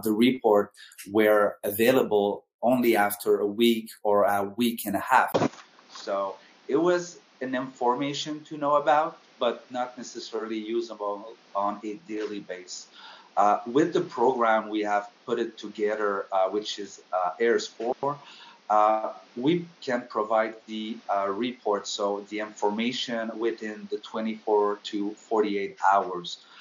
the report were available only after a week or a week and a half. So it was an information to know about, but not necessarily usable on a daily basis. Uh, with the program we have put it together, uh, which is uh, AirSpore, uh, we can provide the uh, report, so the information within the 24 to 48 hours,